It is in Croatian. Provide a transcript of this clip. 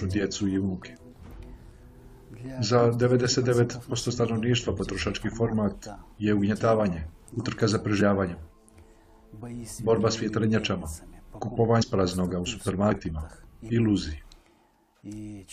djecu i unuke. Za 99% stanovništva potrošački format je ugnjetavanje, utrka za preživljavanje, borba s vjetrenjačama, kupovanje ispraznoga u supermarketima, iluziji.